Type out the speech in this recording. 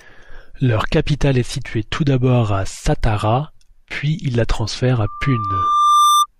Leur capitale est située tout d'abord à Sâtârâ, puis ils la transfèrent à Pune.